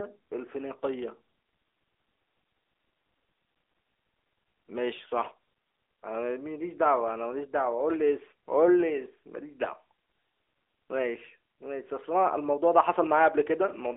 الفينيقية ماشي صح انا ماليش دعوة انا ماليش دعوة قول لي اسم قول لي اسم ماليش دعوة ماشي ماشي اصل أنا الموضوع ده حصل معايا قبل كده الموضوع